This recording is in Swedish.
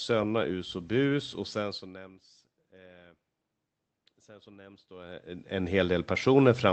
sönerna Us och Bus och sen så nämns eh, Sen så nämns då en, en hel del personer fram till